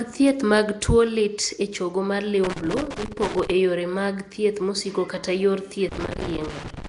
thieth mag tuo lit e chogo mar liumblu ipogo e yore mag thieth mosiko kata yor thieth mar yeng'o.